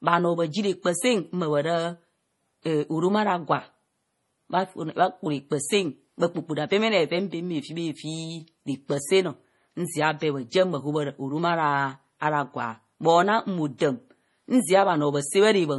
bhanor bhaji rekpa sen mma bha ra ehm orom ara gwa bhavu bhakurekpa sen bhakpo kpora bemene bheven bem bhevi bhevi rekpa sen nzia be bhajian bha hobhara orom ara ara gwa. Mona odam njia bhano bhase bha rebhan